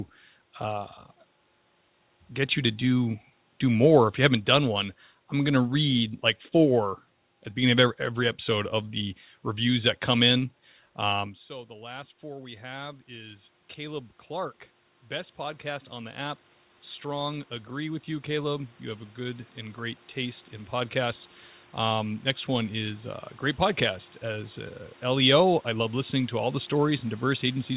uh, get you to do do more if you haven't done one. I'm gonna read like four at the beginning of every, every episode of the reviews that come in. Um, so the last four we have is Caleb Clark, best podcast on the app. Strong agree with you, Caleb. You have a good and great taste in podcasts. Um, next one is uh, great podcast. As uh, LEO, I love listening to all the stories and diverse agencies